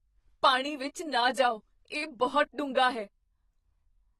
ਪਾਣੀ ਵਿੱਚ ਨਾ ਜਾਓ। ਇਹ ਬਹੁਤ ਡੂੰਘਾ ਹੈ!